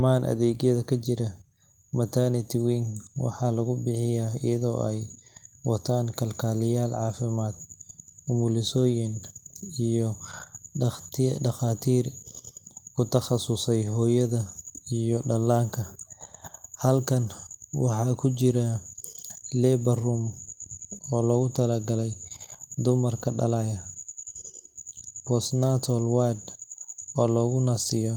Dhammaan adeegyada ka jira maternity wing waxaa lagu bixiyaa iyadoo ay wataan kalkaaliyeyaal caafimaad, umulisooyin, iyo dhakhaatiir ku takhasusay hooyada iyo dhallaanka. Qolalkan waxaa ku jira labour room oo loogu talagalay dumarka dhalaya, postnatal ward oo loogu nasiyo